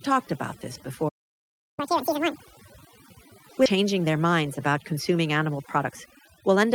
talked about this before too in season one. changing their minds about consuming animal products, we'll end